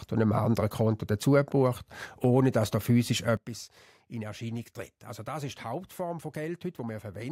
und einem anderen Konto dazu gebucht, ohne dass da physisch etwas in Erscheinung tritt. Also das ist die Hauptform von Geld heute, die wir verwendet